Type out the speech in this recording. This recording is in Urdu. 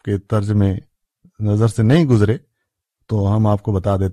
کے ترجمے نظر سے نہیں گزرے تو ہم آپ کو بتا دیتے